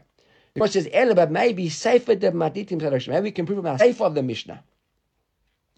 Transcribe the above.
Gemara says, Ela, but maybe safer the Maditim Sadoshim. Maybe we can prove about safer of the Mishnah.